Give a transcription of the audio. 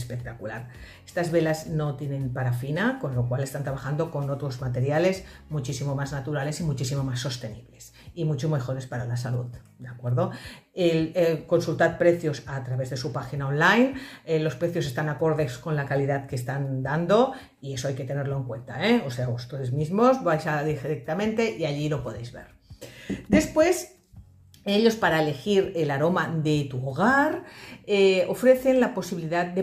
espectacular. Estas velas no tienen parafina, con lo cual están trabajando con otros materiales muchísimo más naturales y muchísimo más sostenibles y mucho mejores para la salud, ¿de acuerdo? consultad precios a través de su página online, eh, los precios están acordes con la calidad que están dando y eso hay que tenerlo en cuenta, ¿eh? O sea, vosotros mismos vais a directamente y allí lo podéis ver. Después, ellos para elegir el aroma de tu hogar eh, ofrecen la posibilidad de